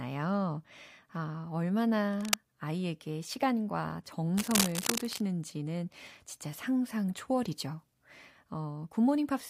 계시잖아요. 아, 얼마나 아이에게 시간과 정성을 쏟으시는지는 진짜 상상 초월이죠. 어, 굿모닝 팝스를